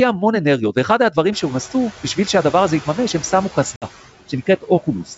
המון אנרגיות, ואחד הדברים שהם עשו בשביל שהדבר הזה יתממש, הם שמו קסדה, שנקראת אוקולוס.